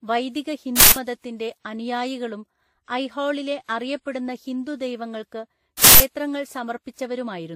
വൈദിക ഹിന്ദുമതത്തിന്റെ അനുയായികളും ഐഹോളിലെ അറിയപ്പെടുന്ന ഹിന്ദു ദൈവങ്ങൾക്ക് ക്ഷേത്രങ്ങൾ സമർപ്പിച്ചവരുമായിരുന്നു.